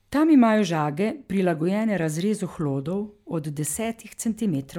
Tam imajo žage prilagojene razrezu hlodov od desetih centimetrov